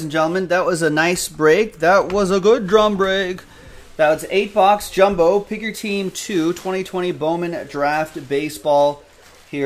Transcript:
and gentlemen. That was a nice break. That was a good drum break. That was eight box jumbo. Pick your team two 2020 Bowman Draft Baseball. Here